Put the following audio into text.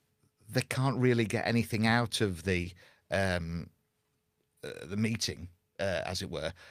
they can't really get anything out of the um, uh, the meeting, uh, as it were,